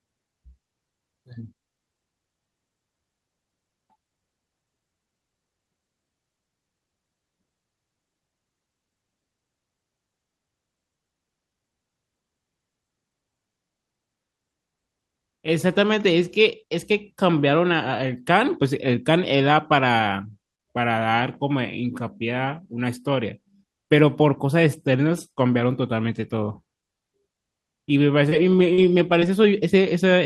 Exactamente, es que, es que cambiaron a, a- el Kang, pues el Kang era para, para dar como hincapié a una historia, pero por cosas externas cambiaron totalmente todo. Y me parece, y me, y me parece eso, ese, ese,